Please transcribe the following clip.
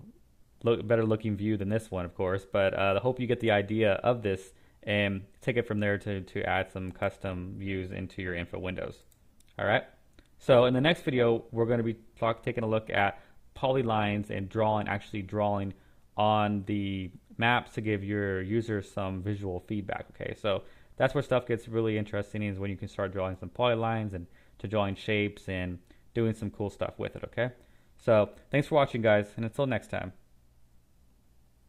look, better looking view than this one, of course. But uh, I hope you get the idea of this and take it from there to, to add some custom views into your info windows. All right. So in the next video, we're going to be talk, taking a look at polylines and drawing, actually drawing on the maps to give your user some visual feedback. Okay, so that's where stuff gets really interesting is when you can start drawing some polylines and to drawing shapes and doing some cool stuff with it. Okay. So thanks for watching, guys, and until next time.